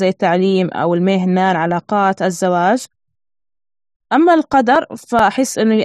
زي التعليم أو المهنة، العلاقات، الزواج، أما القدر فأحس إنه